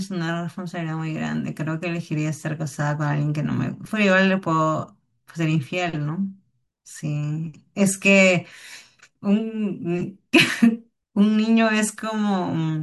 es una responsabilidad muy grande. Creo que elegiría estar casada con alguien que no me... Pero igual le puedo pues, ser infiel, ¿no? Sí. Es que un, un niño es como mm,